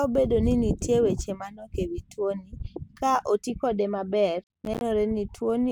obedo ni nitie weche manok e wi tuoni, ka oti kode maber, nenore ni tuoni